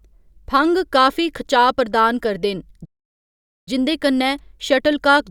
फंघ काफी खचाऽ प्रदान करदे न, जिं'दे कन्नै शटलकाक